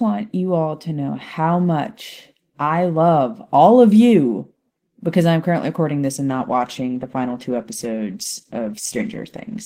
want you all to know how much I love all of you because I'm currently recording this and not watching the final two episodes of Stranger Things.